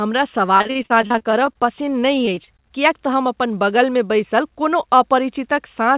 हमरा सवारी साझा करब पसिन्न नहि अछि किएक तँ हम अपन बगलमे बैसल कोनो अपरिचितक